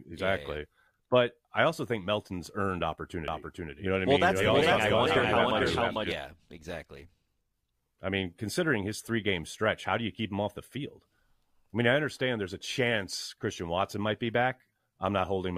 exactly. Yeah, yeah. But I also think Melton's earned opportunity. You know what I well, mean? Well, that's they the thing. I wonder how, how much. To, yeah, exactly. I mean, considering his three game stretch, how do you keep him off the field? I mean, I understand there's a chance Christian Watson might be back. I'm not holding